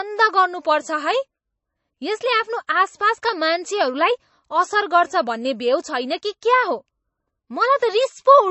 बन्द गर्नुपर्छ है। यसले आफ्नो आसपासका मान्छेहरूलाई असर गर्छ भन्ने भेउ छैन कि क्या हो? मलाई त रिस पो